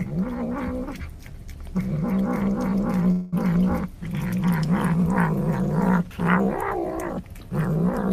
Thank you.